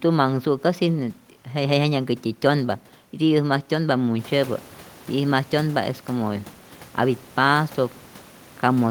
tumanh ntzu'käsi jenyanhkätyi tyonpa, tiyä mas tyonpa muntzyäpä, tiyä mas tyonpa es como apit pasok,